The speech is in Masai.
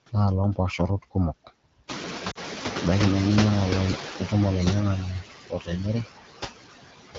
na lompaasharot kumok. Ebaiki nai nitum olainyang'ani loteremere,